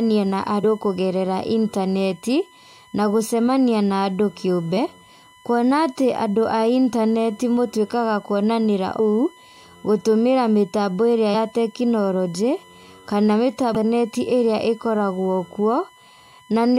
na andũ kũgerera intaneti na gúũcemania na andũ kĩumbe. Kũona andũ a intaneti mũtũĩkaga kũonanĩra koũ, gũtũmira mĩtambo ĩrĩa ya teknolonjĩ ,kana mĩtambo intaneti ĩrĩa ĩkoragwo koũ na nĩ